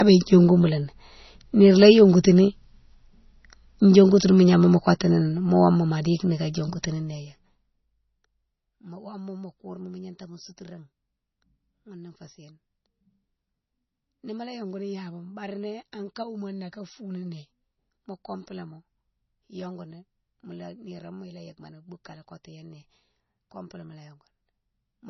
iyabéye diongouma lé, nire lé yongoutini diogoutou migna moma kotini né, mo woma mo di mola yongoutini néyan, mo woma mo kouruma mo gnata mo soutouréghi ghounne fé séne. Ni mola yongouni iyabe ma bare ni an kawouma né ka founi né mo compléma yongouni mola yike niroma ila yike moni boukalé kotou yané compléma lé a yongouni, mo